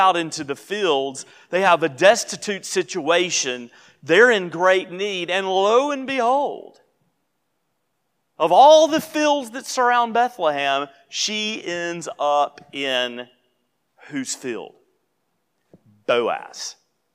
out into the fields. They have a destitute situation. They're in great need. And lo and behold, of all the fields that surround Bethlehem, she ends up in whose field? Boaz